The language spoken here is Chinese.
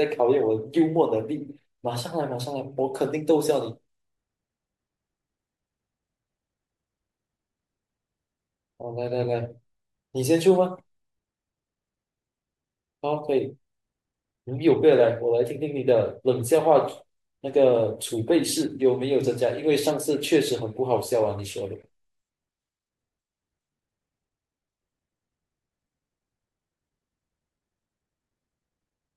考验我的幽默能力。马上来，马上来，我肯定逗笑你。哦，来来来，你先出吗？好，可以。你有备而来，我来听听你的冷笑话那个储备室有没有增加？因为上次确实很不好笑啊，你说的。